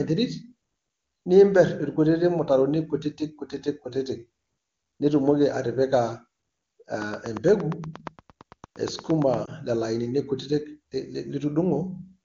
enterit, nimber ilkutiti mutaroni kutiti kutiti kutiti, nitumoki atipika embegu esukuma lelo ainini kutiti litundung'o